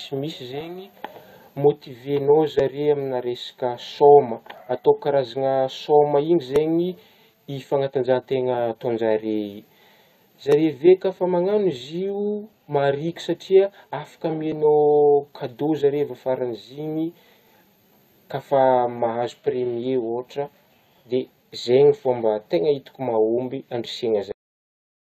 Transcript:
misimisy zegny môtivegnao zare aminah resaka sôma, atô karazagna sôma io zegny io fanatanjahategna ataon-zere io, zay eve ka managno izy io mariky satria afaka amegnao kadô zare avy afara izy igny ka fa mahazo premier ôhatra de zegny fômba tegna hitako mahômby andrisihigna